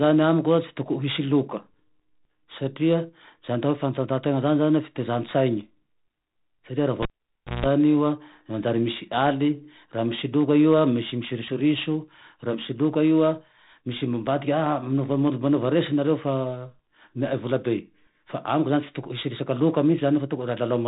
zane amiko tsy tokony hisy loka satria zane atao fanatanjahatena zao zane titezan-tsaine, satria raha zane io a, manjary misy aly, raha misy loka io an, misy risoriso, raha misy loka io an misy mambadiky hoe aha manaova resy nareo fa omeay vola be, fa amiko zane tsy tokony hisy resaky loka mihintsiny zane fa tokony lalao